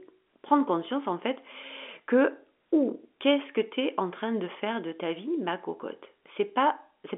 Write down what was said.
prendre conscience, en fait, que, ou qu'est-ce que tu es en train de faire de ta vie, ma cocotte C'est pas c'est